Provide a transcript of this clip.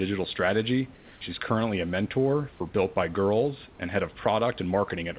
digital strategy. She's currently a mentor for Built by Girls and head of product and marketing at